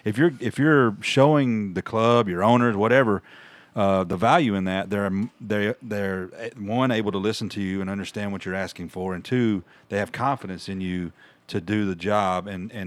if you're if you're showing the club, your owners, whatever, uh, the value in that they're they they're eh, one able to listen to you and understand what you're asking for, and two they have confidence in you to do the job, and and